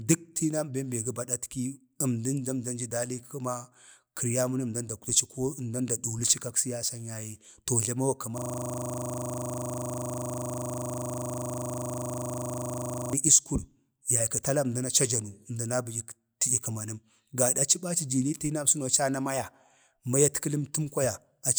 duwo duk əmdan dadyə ci ada kərmayin yaye to əmdan iisku yaykə tala əmdan a cajanu yaykək ta kəmanə gada aci ba aci jii tinamsəno acə ana maya, mayat kəli əmtəm kwaya aci